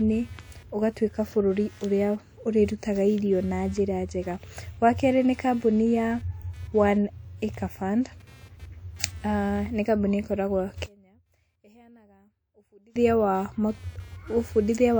ũgatuĩka bũrũri ũrĩrutaga irio na njira njega. Wa kerĩ, nĩ kambuni ya One Acre Fund, nĩ kambuni ĩkoragwo Kenya ,ĩheanaga ũbundithia